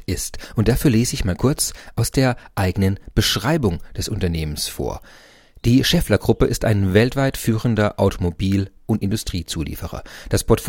ist. Und dafür lese ich mal kurz aus der eigenen Beschreibung des Unternehmens vor. Die Schaeffler-Gruppe ist ein weltweit führender Automobil- und Industriezulieferer. Das Portfolio